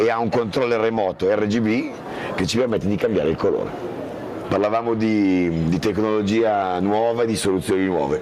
e ha un controller remoto RGB che ci permette di cambiare il colore. Parlavamo di, di tecnologia nuova e di soluzioni nuove.